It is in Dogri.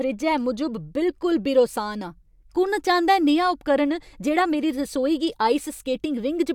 फ्रिज्जै मूजब बिलकुल बिरोसान आं। कु'न चांह्दा ऐ नेहा उपकरण जेह्ड़ा मेरी रसोई गी आइस स्केटिंग रिंग च